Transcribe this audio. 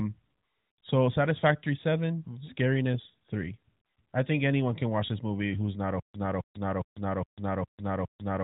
so satisfactory 7 mm-hmm. scariness three. I think anyone can watch this movie who's not a